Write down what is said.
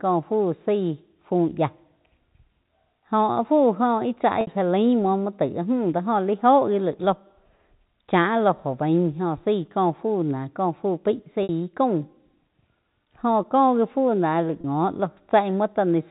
ko fu zaí fú úh yáh jó. Áh fu óh íh cháh aih ja laim muo, muo taig áh múh do jó laí lóh gi laig loh chá lo go bain joh zaí co fu náh cóh fu paí zaí íh caum jóh có gi fuu ná laig ngo loh chá ih muo tá